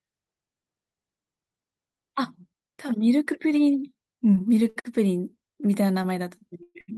あ、多分ミルクプリン、うん、ミルクプリンみたいな名前だったと思い